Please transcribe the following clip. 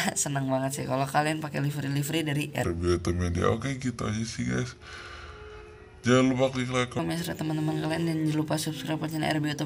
senang banget sih kalau kalian pakai livery livery dari RB atau Media oke gitu aja sih guys Jangan lupa klik like, comment, share teman-teman kalian dan jangan lupa subscribe channel RB Auto